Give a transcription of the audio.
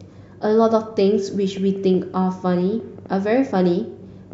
a lot of things which we think are funny are very funny